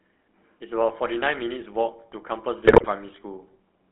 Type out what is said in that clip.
it's about forty nine minutes' walk to Compassvale Primary School